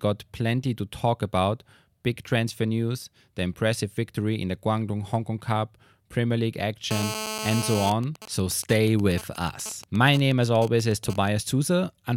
got plenty to talk about big transfer news, the impressive victory in the Guangdong Hong Kong Cup Premier League action, and so on. So stay with us. My name, as always, is Tobias Zuser.